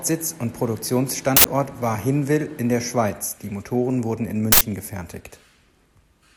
Hauptsitz und Produktionsstandort war Hinwil in der Schweiz, die Motoren wurden in München gefertigt.